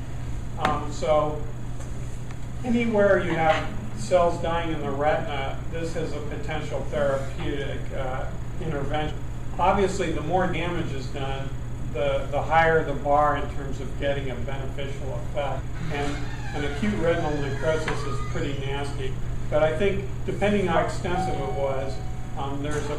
Um, so anywhere you have cells dying in the retina, this is a potential therapeutic uh, intervention obviously the more damage is done, the, the higher the bar in terms of getting a beneficial effect. And an acute retinal necrosis is pretty nasty. But I think depending extensive it was, um, there's, a,